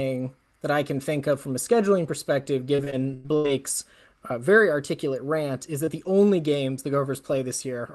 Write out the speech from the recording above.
thing that I can think of from a scheduling perspective, given Blake's uh, very articulate rant, is that the only games the Gophers play this year